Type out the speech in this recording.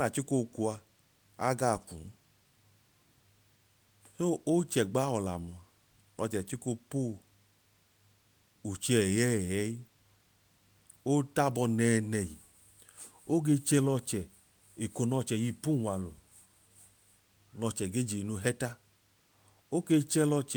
naa chiko ku a, agaa kun, so ochẹgba ọlamua n'ọchẹ chiko pu uche ẹyẹẹyẹi, oota bọ nẹẹnẹhi oge chẹ l'ọchẹ eko n'ọchẹ y'ipunwalu n'ọchẹ ge jiinu hẹta. Oke chẹ l'ọchẹ